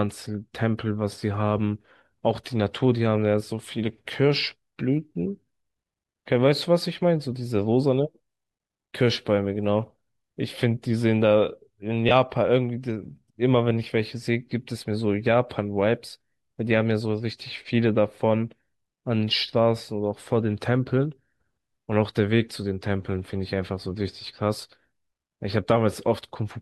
ganzen Tempel, was sie haben, auch die Natur, die haben ja so viele Kirschblüten. Okay, weißt du, was ich meine? So diese rosane Kirschbäume, genau. Ich finde, die sehen da in Japan irgendwie, die, immer wenn ich welche sehe, gibt es mir so Japan-Vibes. Die haben ja so richtig viele davon an den Straßen oder auch vor den Tempeln. Und auch der Weg zu den Tempeln finde ich einfach so richtig krass. Ich habe damals oft Kung Fu